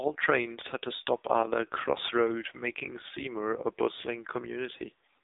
All trains had to stop at a crossroad, making Seymour a bustling community.